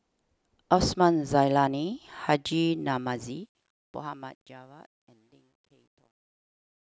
Osman Zailani Haji Namazie Mohd Javad and Lim Kay Tong